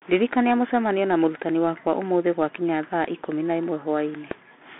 ndirikania mũcemanio na mũrutani wakwa ũmũthĩ gwakinya thaa ikũmi na ĩmwe hwaĩ-inĩ